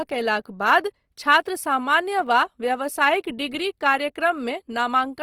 कयलाक बाद छात्र सामान्य वा व्यावसाय़िक डिग्री कार्यक्रममे नामांकन